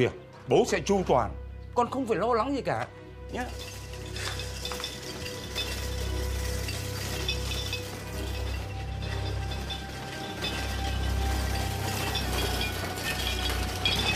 việc bố sẽ chu toàn con không phải lo lắng gì cả nhé